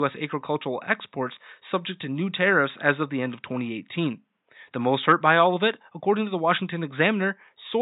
U.S. agricultural exports subject to new tariffs as of the end of 2018. The most hurt by all of it, according to the Washington Examiner,